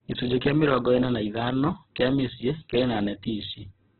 Gĩcunjĩ kĩa mĩrongo ĩna na ithano kĩa mĩciĩ kĩrĩ na neti ici